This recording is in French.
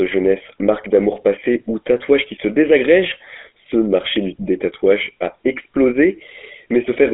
jeunesse, marque d'amour passé ou tatouage qui se désagrège, ce marché du, des tatouages a explosé, mais se faire